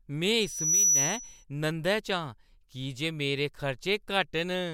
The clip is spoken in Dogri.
में इस म्हीनै नंदै च आं की जे मेरे खर्चे घट्ट न।